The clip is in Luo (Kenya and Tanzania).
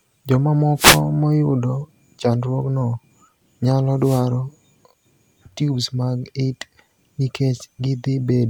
Jomamoko moyudo chandruogno nyalo dwaro tiubs mag it nikech gidhibedo